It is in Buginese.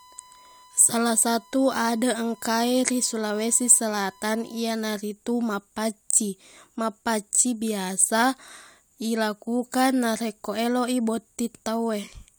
Salah satu adeq engka e ri sulawesi selatan iyanaritu mappacci mappacci biasa ilakukan narekko eloq i botting tauwe